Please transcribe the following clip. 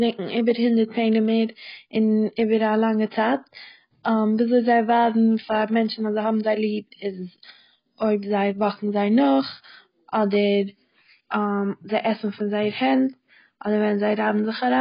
געדענקען איבער הונדערט פענעימער, און איבער א לאנגע צייט ווי אזוי זיי ווייזן פאר מענטשען אז זיי האבן זיי ליב איז אויב זיי וואקן זיי נאך, אדער זיי עסן פון זייער הענט, אדער ווען זיי רייבן זיך אריין.